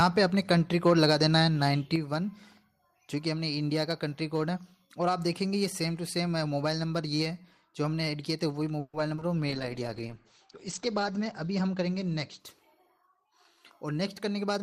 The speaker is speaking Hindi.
पे अपने कंट्री कोड लगा देना है नाइन्टी वन चूँकि हमने इंडिया का कंट्री कोड है और आप देखेंगे ये same to same mobile number ये है जो हमने ऐड किए थे वही मोबाइल नंबर और मेल आई आ गई है तो इसके बाद में अभी हम करेंगे नेक्स्ट और नेक्स्ट करने के बाद में एरिया